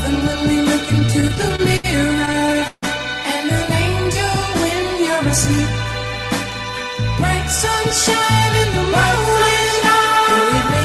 when we look into the mirror, and an angel when you're asleep. Bright sunshine in the morning, though it may